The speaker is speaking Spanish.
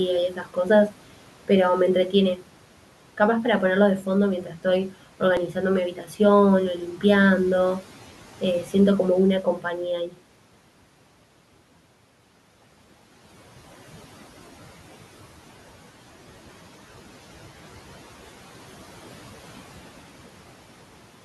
día y esas cosas, pero me entretiene. Capaz para ponerlo de fondo mientras estoy organizando mi habitación o limpiando. Eh, siento como una compañía ahí.